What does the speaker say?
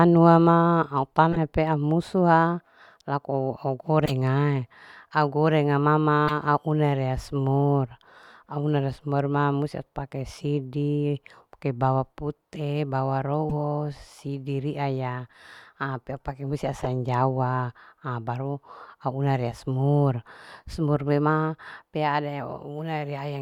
Manua ma au pana pea au musa'a laku au gorenga. au gorenga mama au unea rea semur, au unea rea semur ma musti aku pakesidi pake bawang pute, bawang rowo sidiria ya ha pea pake musti asam jawa ha baru au una rea semur, semur pe ma pea au una rea ayam